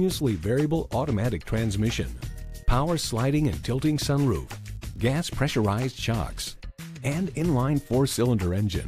continuously variable automatic transmission, power sliding and tilting sunroof, gas pressurized shocks, and inline four-cylinder engine.